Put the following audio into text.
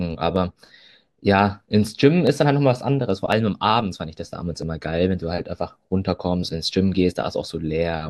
Aber ja, ins Gym ist dann halt nochmal was anderes. Vor allem am Abend fand ich das damals immer geil, wenn du halt einfach runterkommst, ins Gym gehst, da ist auch so leer